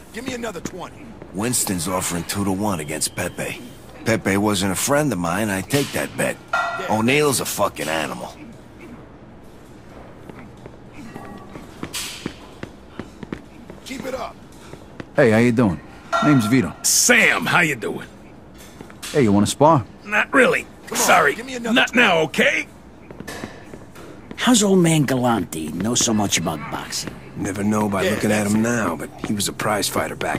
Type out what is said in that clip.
give me another 20. Winston's offering 2 to 1 against Pepe. Pepe wasn't a friend of mine, I take that bet. O'Neill's a fucking animal. Hey, how you doing? Name's Vito. Sam, how you doing? Hey, you want to spar? Not really. On, Sorry. Not now, okay? How's old man Galante know so much about boxing? Never know by yeah, looking at him now, but he was a prize fighter back